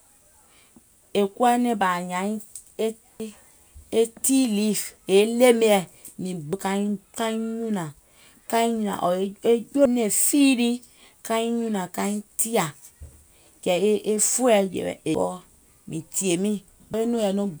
àŋ kuwa nɛ̀ŋ bà àŋ nyaaŋ e e tea liì yèè lèèmeèɛ, mìŋ nòo kaaiŋ nyùnàŋ ɔ̀ɔ̀ e jològbòɛ, nɛ̀ŋ fiiì lii kaiŋ nyùnàŋ kaiŋ tìà, kɛ̀ e fòìɛ kɔɔ, mìŋ tìè miìŋ, e wùìyèɛ nɔ̀ŋ